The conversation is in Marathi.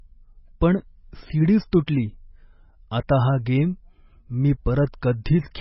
पण सी.डी.च तुटली. आता हा गेम मी परत कधीच